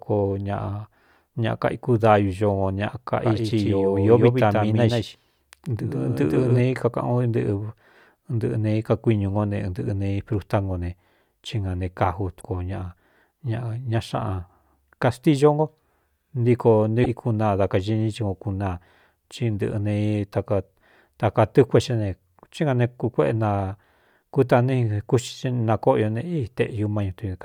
toko ñaꞌa ñaꞌ kaikúdayucoo ña kaꞌa ii īó vi ta mii na i xi nɨꞌɨ ntɨꞌɨ nee í kakaꞌan o nɨꞌɨ ntɨꞌɨ nee i kakuíñū ngó ne ntɨꞌɨ nei prutá ngo ne í nga ne kaju toko ñꞌa ñaꞌ ña xaꞌan kastiyo nko ntiko ntíko íkú naa da kaxiní i i nko kunaa í ntɨꞌɨ ne i taka tɨkue xá ne í nga nekukuéꞌe na kuta ne kuxi nakóꞌ io ne í teꞌyu máñu tuniika